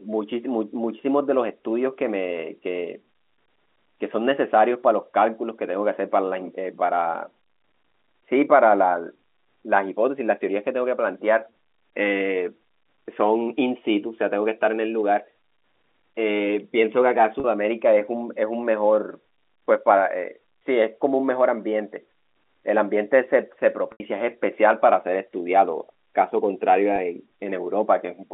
muchis- mu- muchísimos de los estudios que, me, que, que son necesarios para los cálculos que tengo que hacer, para, la in- eh, para, sí, para la- las hipótesis, las teorías que tengo que plantear, eh, son in situ, o sea, tengo que estar en el lugar eh, pienso que acá Sudamérica es un, es un mejor, pues para, eh, sí, es como un mejor ambiente. El ambiente se, se propicia, es especial para ser estudiado, caso contrario a en, en Europa, que es un